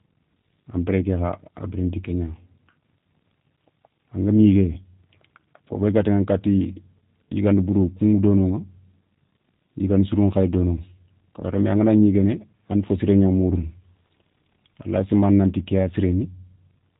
anpéré ké kha a biréné ti kégna. Angama yigué fobé ga taηana katti yiganda bourou kouηa donoηa yiganda sirou nkayi donoηa. Hadama remme anganagni yiguéné a na fo siré gna mourounou lay simananti ké ya siréni,